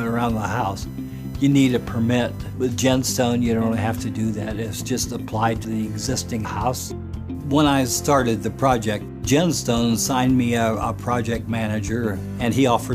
around the house you need a permit. With Genstone, you don't have to do that. It's just applied to the existing house. When I started the project, Genstone signed me a, a, project manager, and he offered